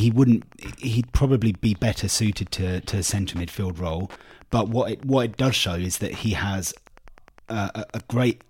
wouldn't he'd probably be better suited to to a centre midfield role but what it what it does show is that he has a, a, great